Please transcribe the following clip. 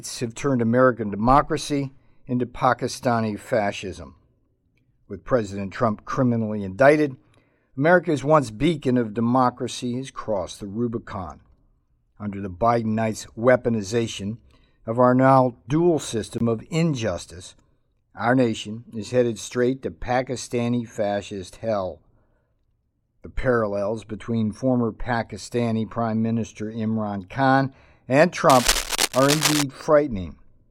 have turned American democracy into Pakistani fascism. With President Trump criminally indicted, America's once beacon of democracy has crossed the Rubicon. Under the Bidenites' weaponization of our now dual system of injustice, our nation is headed straight to Pakistani fascist hell. The parallels between former Pakistani Prime Minister Imran Khan and Trump are indeed frightening.